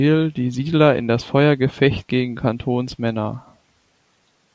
die Siedler in das Feuergefecht gegen Cantons Männer.